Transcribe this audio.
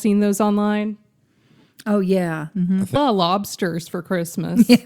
seen those online? Oh yeah, mm-hmm. I think lot of lobsters for Christmas. Yeah,